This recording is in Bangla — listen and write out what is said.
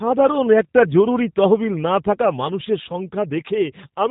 সাধারণ একটা জরুরি তহবিল না থাকা মানুষের সংখ্যা দেখে আমি